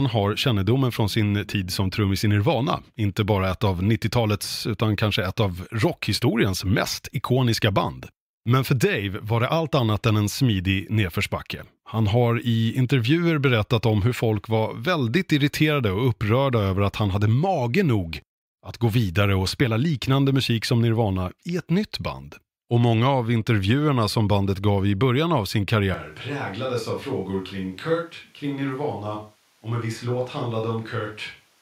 har kännedomen från sin tid som trummis i Nirvana. Inte bara ett av 90-talets, utan kanske ett av rockhistoriens mest ikoniska band. Men för Dave var det allt annat än en smidig nedförsbacke. Han har i intervjuer berättat om hur folk var väldigt irriterade och upprörda över att han hade mage nog att gå vidare och spela liknande musik som Nirvana i ett nytt band. Och många av intervjuerna som bandet gav i början av sin karriär präglades av frågor kring Kurt, kring Nirvana, om en viss låt handlade om Kurt,